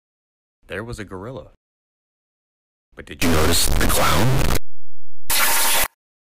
There was a gorilla. But did you notice the clown?